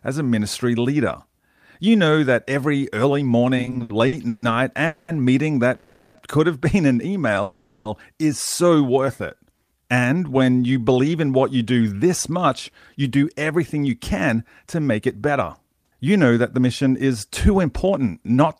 as a ministry leader. You know that every early morning, late night, and meeting that could have been an email is so worth it. And when you believe in what you do this much, you do everything you can to make it better. You know that the mission is too important not